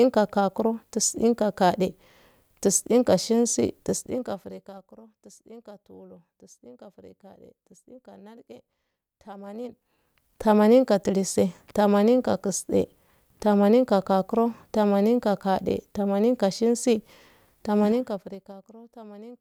kaga tisinka kagade tisinka shensi tisinka girgakuro tisinka tulur tisinka grigade tisinka nalge tamanin tamanin kalise tamaninka kakisde tamaninka kaga tamaninka kagade tamaninka shensi tamaninka girgakuro tamaninka